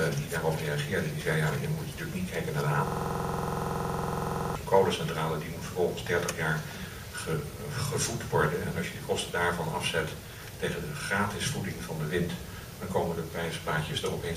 die daarop reageerde, die zei, ja, je moet natuurlijk niet kijken naar de zo'n kolencentrale, die moet vervolgens 30 jaar gevoed worden. En als je de kosten daarvan afzet tegen de gratis voeding van de wind, dan komen de prijsplaatjes er opeens